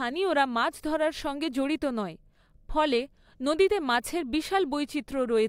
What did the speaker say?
স্থানীয়রা মাছ ধরার সঙ্গে জড়িত নয়, ফলে নদীতে মাছের বিশাল বৈচিত্র্য